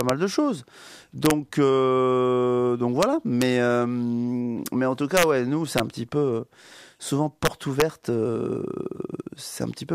mal de choses. Donc, euh, donc voilà. Mais, mais en tout cas, ouais, nous, c'est un petit peu souvent porte ouverte. c'est un petit peu